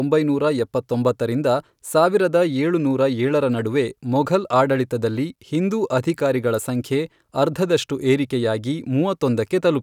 ಒಂಬೈನೂರ ಎಪ್ಪತ್ತೊಂಬತ್ತರಿಂದ ಸಾವಿರದ ಏಳುನೂರ ಏಳರ ನಡುವೆ ಮೊಘಲ್ ಆಡಳಿತದಲ್ಲಿ ಹಿಂದೂ ಅಧಿಕಾರಿಗಳ ಸಂಖ್ಯೆ ಅರ್ಧದಷ್ಟು ಏರಿಕೆಯಾಗಿ ಮೂವತ್ತೊಂದಕ್ಕೆ